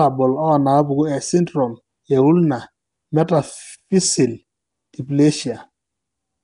irbulabul onaapuku esindirom eUlna metaphyseal dysplasia?